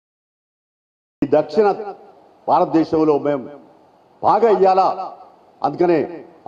దక్షిణ భారతదేశంలో మేము బాగా ఇయ్యాలా అందుకనే